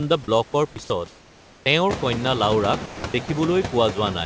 the ব্লক"ৰ পিছত তেওঁৰ কন্যা লাউৰাক দেখিবলৈ পোৱা যোৱা